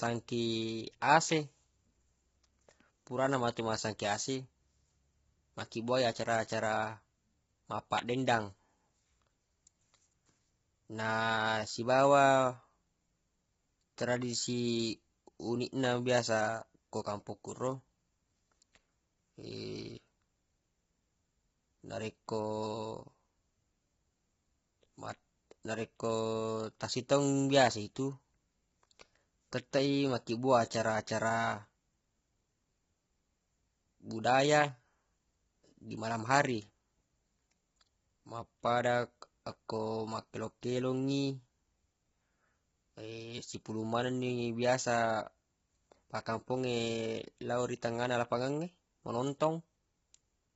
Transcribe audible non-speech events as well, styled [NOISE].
massangki ase purana matu massangki ase makkibbuaq acara-acara mappaddendang na sibawa tradisi uniq na biasa ko kampokku ro [HESITATION] narekko mat- narekko tassitaung biasa itu tetteq i makkibbuaq acara-acara budaya di malam hari mappada akko makkelong-kelongngi [HESITATION] sipulung manenni biasa pakkampongnge lao ri tengngana lapangangnge manontong